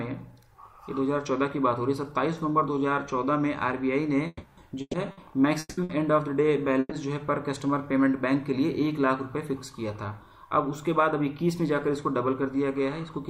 में ये 2014 की बात हो रही है सत्ताईस नवंबर 2014 में आरबीआई ने जो है maximum end of the day balance जो है पर कस्टमर पेमेंट बैंक के लिए एक लाख रुपये फिक्स किया था अब उसके बाद अब इक्कीस में जाकर इसको डबल कर दिया गया है इसको